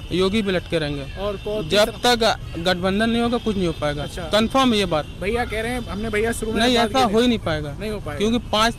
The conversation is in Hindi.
योगी भी लटके रहेंगे और जब तक गठबंधन नहीं होगा कुछ नहीं हो पाएगा अच्छा। कंफर्म ये बात भैया कह रहे हैं हमने भैया शुरू नहीं ऐसा हो ही नहीं पाएगा नहीं हो पाएगा क्यूँकी पाँच